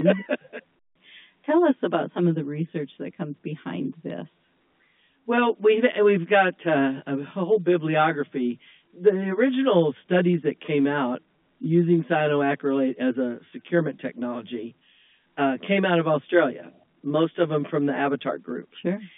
Tell us about some of the research that comes behind this. Well, we've we've got uh, a whole bibliography. The original studies that came out using cyanoacrylate as a securement technology uh, came out of Australia. Most of them from the Avatar group. Sure.